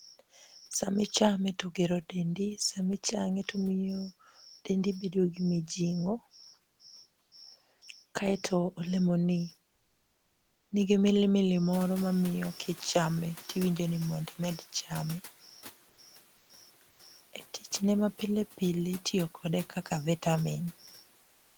Sami chame togero dendi sami chame tomiyo dendi bedo gi mijing'o. Kaeto olemo ni nigi milimili moro ma miyo kichame tiwinjo ni mondi med chame. E tich ne mapile pile itiyo kode kaka vitamin.